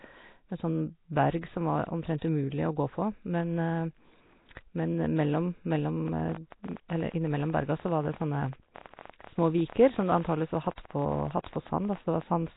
Med sånn berg som var omtrent umulig å gå på, men men mellom mellom eller innimellom berga så var det sånne små viker som det antageligvis var hatt på hatt på sand, da, så det var sandstrand.